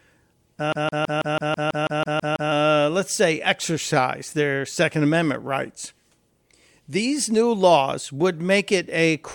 uh, let's say, exercise their Second Amendment rights. These new laws would make it a